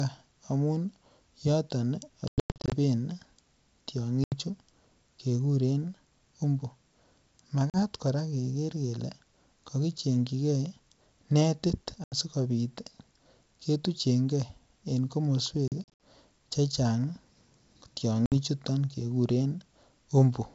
kaa amun yoton eleteben tiongichu kekuren mbu makaat koraa keker kele kokichenjigee netit asikobit ketuchengee en komoswek chechang tiongichuto kekuren mbu.